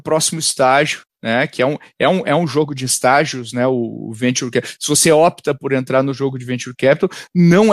próximo estágio, né? Que é um, é um, é um jogo de estágios, né? O, o venture capital. Se você opta por entrar no jogo de venture capital, não